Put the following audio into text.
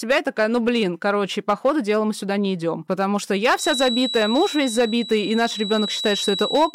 себя и такая, ну, блин, короче, походу дело мы сюда не идем, потому что я вся забитая, муж весь забитый, и наш ребенок считает считает, что это ок,